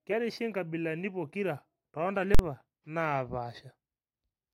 kerishi nkabilani pokira to ntalipa naapasha